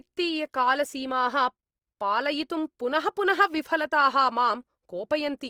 वित्तीयकालसीमाः पालयितुं पुनः पुनः विफलताः मां कोपयन्ति।